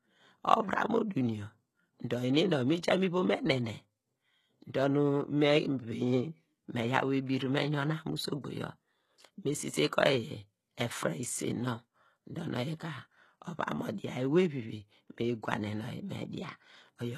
num me jaa mu enene dor nu me vainye me yaw ebir meyona mu usogbo yor me sise ke oyin efere isen nonw dor nu oyi ka ova mo dia, ewey vi vi me yi gwane nu oyi me dia oyor